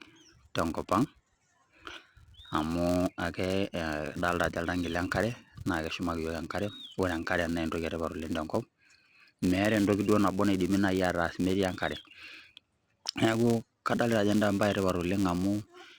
tenkop ang', amu eke eh adolta ajo oltanki lenkare, na keshumaki yiok enkare. Ore enkare na entoki etipat oleng' tenkop. Meeta entoki duo nabo naidimi nai ataas metii enkare. Neeku kadolta ajo ebae etipat oleng' amu,